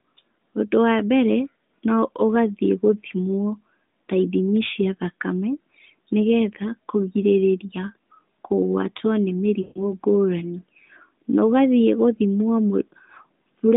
Ũndũ wa mbere, no ũgathiĩ gũthimwo ta ithimi cia thakame, nĩgetha kũgirĩrĩria kugwatwo nĩ mĩrimũ ngũrani. Ũgathiĩ gũthimwo